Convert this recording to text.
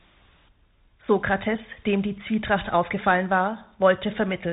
Sokrates, dem die Zwietracht aufgefallen war, wollte vermitteln.